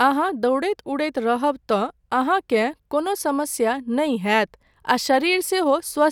अहाँ दौड़ैत उड़ैत रहब तँ अहाँकेँ कोनो समस्या नहि होयत आ शरीर सेहो स्वस्थ